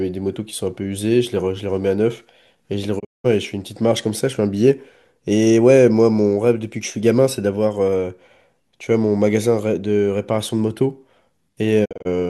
des motos qui sont un peu usées. Je les, re- je les remets à neuf. Et je les revends. Et je fais une petite marge comme ça. Je fais un billet. Et ouais, moi, mon rêve depuis que je suis gamin, c'est d'avoir, euh, tu vois, mon magasin ré- de réparation de motos. Et, euh,